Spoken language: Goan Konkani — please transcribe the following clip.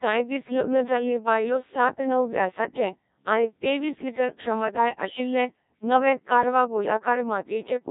कांय दीस लग्न जाल्लीं बायलो सात णव व्यासाचे आनी तेवीस लिटर क्षमताय आशिल्ले नवे कारवा गोलाकार मातयेचे